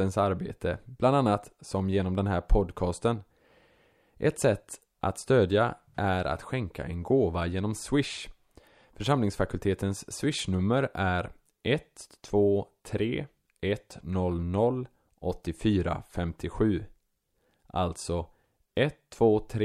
arbete, bland annat som genom den här podcasten. Ett sätt att stödja är att skänka en gåva genom Swish. Församlingsfakultetens Swish-nummer är 123 100 8457. Alltså 123